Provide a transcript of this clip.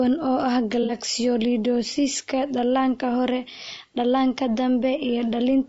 duwan oo ah galactosialidosiska: dhallaanka hore, dhallaanka dambe iyo dhallinta